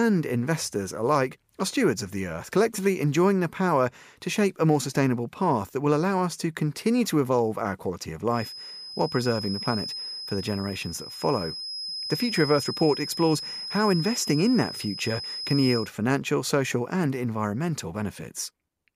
and investors alike are stewards of the Earth, collectively enjoying the power to shape a more sustainable path that will allow us to continue to evolve our quality of life while preserving the planet for the generations that follow. The Future of Earth report explores how investing in that future can yield financial, social, and environmental benefits.